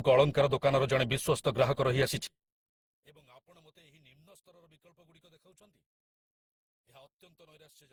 ଅଳଙ୍କାର ଦୋକାନର ଜଣେ ବିଶ୍ୱସ୍ତ ଗ୍ରାହକ ରହିଆସିଛି, ଏବଂ ଆପଣ ମୋତେ ଏହି ନିମ୍ନ ସ୍ତରର ବିକଳ୍ପଗୁଡ଼ିକ ଦେଖାଉଛନ୍ତି? ଏହା ଅତ୍ୟନ୍ତ ନୈରାଶ୍ୟଜନକ।